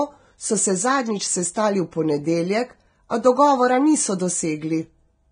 so se zadnjič sestali v ponedeljek, a dogovora niso dosegli.